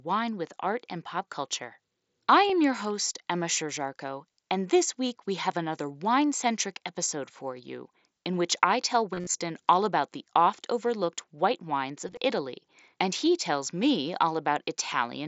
wine with art and pop culture. I am your host, Emma Sherjarko, and this week we have another wine centric episode for you, in which I tell Winston all about the oft overlooked white wines of Italy, and he tells me all about Italian